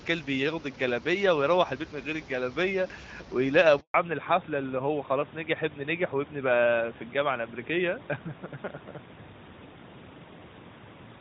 والكلب ياخد الجلابية ويروح البيت من غير الجلابية ويلاقي أبوه عامل الحفلة اللي هو خلاص نجح ابن نجح وابني بقى في الجامعة الأمريكية